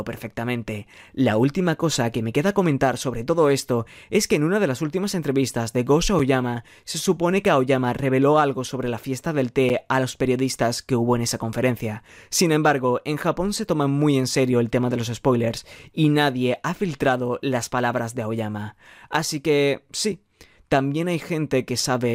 perfectamente. La última cosa que me queda comentar sobre todo esto es que en una de las últimas entrevistas de Gosho Oyama, se supone que Aoyama reveló algo sobre la fiesta del té a los periodistas que hubo en esa conferencia. Sin embargo, en Japón se toma muy en serio el tema de los spoilers y nadie ha filtrado las palabras de Aoyama. Así que, sí, también hay gente que sabe